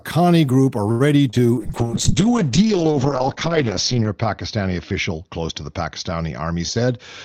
Haqqani group, are ready to, in quotes, do a deal over Al Qaeda, senior Pakistani official close to the Pakistani army said.